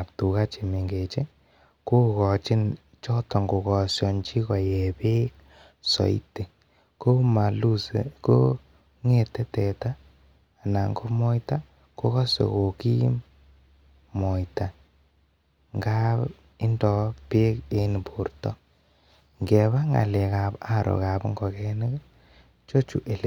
tugaa chemengech ih kokachin choton kogasanchi koeyebek soiti koma kong'ete teta kokase kokim moita ngap tindoo bek en borta . Ngeba ng'alekab arokeb ingogenik ih chechu